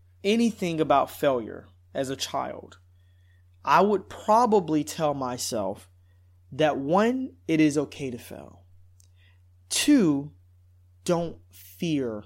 anything about failure as a child, I would probably tell myself that one, it is okay to fail. Two, don't fear